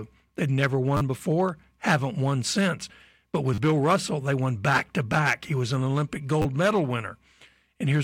They'd never won before, haven't won since. But with Bill Russell, they won back to back. He was an Olympic gold medal winner. And here's